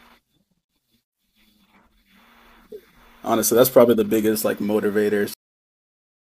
honestly, that's probably the biggest like motivator. It's